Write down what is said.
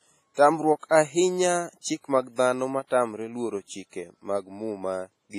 tamruok ahinya chik mag dhano matamre luoro chike mag muma gi